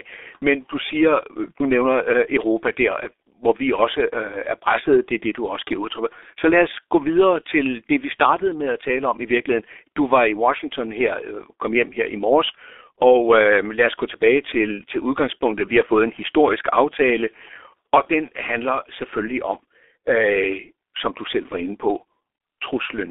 Men du siger, du nævner øh, Europa der, hvor vi også øh, er presset, det er det, du også giver udtryk for. Så lad os gå videre til det, vi startede med at tale om i virkeligheden. Du var i Washington her, øh, kom hjem her i morges, og øh, lad os gå tilbage til, til udgangspunktet. Vi har fået en historisk aftale, og den handler selvfølgelig om, øh, som du selv var inde på, truslen